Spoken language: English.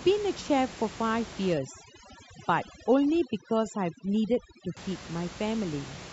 been a chef for five years but only because I needed to feed my family